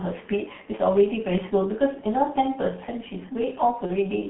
her speed is already very slow because you know ten percent she is way off already